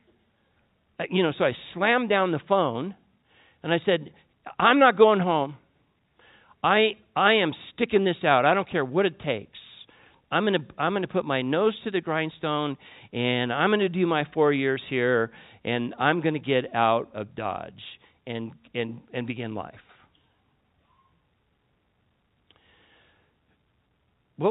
you know, so I slammed down the phone and I said, I'm not going home. I, I am sticking this out. I don't care what it takes. I'm going to I'm gonna put my nose to the grindstone and I'm going to do my four years here and I'm going to get out of Dodge and, and, and begin life. What